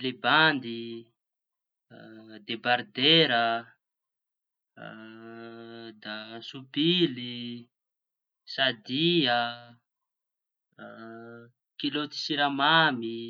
Milibandy, debardera, da sopily, sadia, kilaoty siramamy.